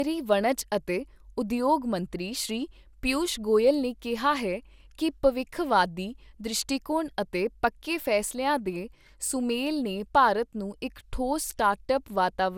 ਵਣਜ ਅਤੇ ਉਦਯੋਗ ਮੰਤਰੀ ਸ੍ਰੀ ਪੀਯੂਸ਼ ਗੋਇਲ ਨੇ ਕਿਹਾ ਹੈ ਕਿ ਭਵਿੱਖਵਾਦੀ ਦ੍ਰਿਸ਼ਟੀਕੋਣ ਅਤੇ ਪੱਕੇ ਫੈਸਲਿਆਂ ਦੇ ਸੁਮੇਲ ਨੇ ਭਾਰਤ ਨੂੰ ਇੱਕ ਠੋਸ ਸਟਾਰਟਅਪ ਵਾਤਾਵਰਨ